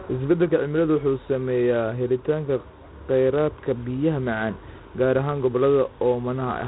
Isbeddelka cimiladu wuxuu saameeyaa helitaanka kheyraadka biyaha macaan, gaar ahaan gobollada oomanaha